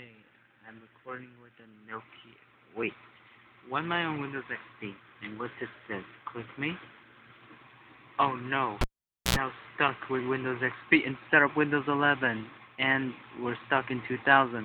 today I'm recording with a Nokia. Wait. One I on Windows XP. And what's it says? Click me? Oh no. now stuck with Windows XP instead of Windows 11. And we're stuck in 2000.